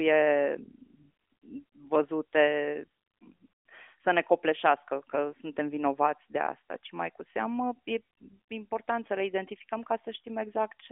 trebuie văzute să ne copleșească că suntem vinovați de asta, ci mai cu seamă e important să le identificăm ca să știm exact